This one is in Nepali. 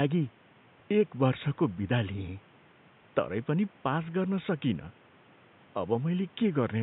लागि एक वर्षको बिदा लिएँ तरै पनि पास गर्न सकिनँ। अब मैले के गर्ने